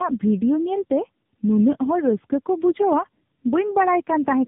video ᱧᱮᱞᱛᱮ ᱱᱩᱱᱟᱹᱜ ᱦᱚᱲ ᱨᱟᱹᱥᱠᱟᱹ ᱠᱚ ᱵᱩᱡᱷᱦᱟᱹᱣᱟ ᱵᱟᱹᱧ ᱵᱟᱰᱟᱭ ᱠᱟᱱ